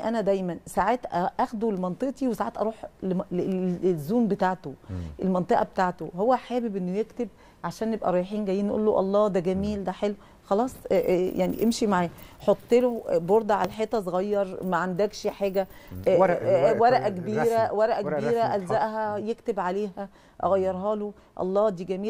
انا دايما ساعات اخده لمنطقتي وساعات اروح للزون بتاعته مم. المنطقه بتاعته هو حابب انه يكتب عشان نبقى رايحين جايين نقول له الله ده جميل ده حلو خلاص آه، آه، يعني امشي معاه حط له بورده على الحيطه صغير ما عندكش حاجه ورق آه، ورقه كبيره ورقه كبيره الزقها يكتب عليها اغيرها له الله دي جميله